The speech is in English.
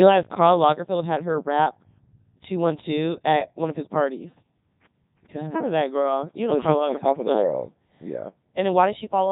realize Karl Lagerfeld had her rap 212 at one of his parties. Yeah. She's kind of that girl. You know, no, Karl Lagerfeld top of sucks. the world. Yeah. And then why did she fall